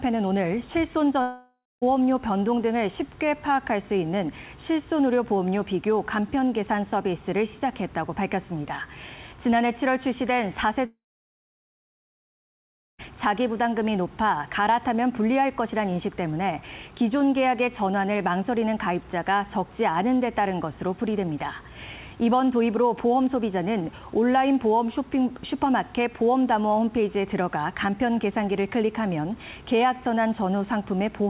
오늘 실손 전환 보험료 변동 등을 쉽게 파악할 수 있는 실손의료보험료 비교 간편 계산 서비스를 시작했다고 밝혔습니다. 지난해 7월 출시된 4세대 자기 부담금이 높아 갈아타면 불리할 것이란 인식 때문에 기존 계약의 전환을 망설이는 가입자가 적지 않은 데 따른 것으로 풀이됩니다. 이번 도입으로 보험 소비자는 온라인 보험 쇼핑 슈퍼마켓 보험담어 홈페이지에 들어가 간편 계산기를 클릭하면 계약 전환 전후 상품의